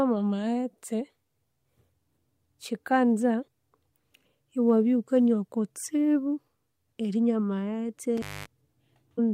mwo'maghetse. Kikanza iwabya ighukanywa kutsibu, erinywa amaghetse, obutundha,